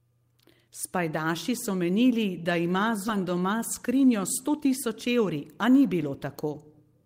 S pajdaši so menili, da ima Zupan doma skrinjo s sto tisoč evri, a ni bilo tako.